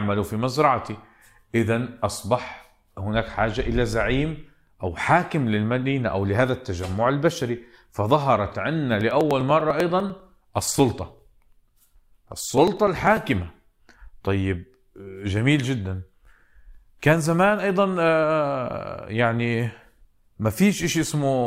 في مزرعتي اذا اصبح هناك حاجه الى زعيم او حاكم للمدينه او لهذا التجمع البشري فظهرت عنا لأول مرة أيضا السلطة السلطة الحاكمة طيب جميل جدا كان زمان أيضا آه، آه، يعني ما فيش إشي اسمه